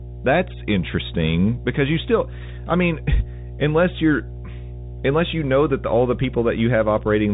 that's interesting because you still, I mean, unless you're unless you know that the, all the people that you have operating